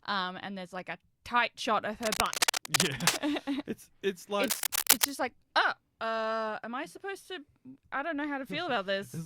um, and there's like a tight shot of her butt. Yeah. it's, it's like. It's, it's just like, oh, uh, am I supposed to? I don't know how to feel about this. It's